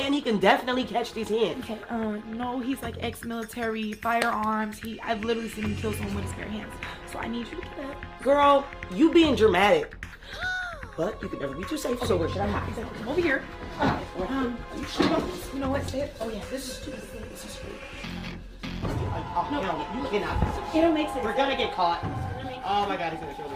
He can definitely catch these hands. Okay. Um, no, he's like ex-military, firearms. He, I've literally seen him kill someone with his bare hands. So I need you to get up. Girl, you being dramatic but you can never be too safe. Okay, so we're should I have to Come over here. Um, you know what? stay. Oh yeah, this is stupid. This is stupid. Oh, no. you cannot. It'll make sense. We're gonna get caught. Oh my god, he's gonna kill me.